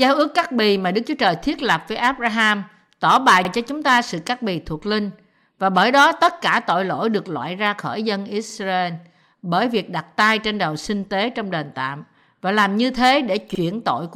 giao ước cắt bì mà Đức Chúa Trời thiết lập với Abraham tỏ bài cho chúng ta sự cắt bì thuộc linh và bởi đó tất cả tội lỗi được loại ra khỏi dân Israel bởi việc đặt tay trên đầu sinh tế trong đền tạm và làm như thế để chuyển tội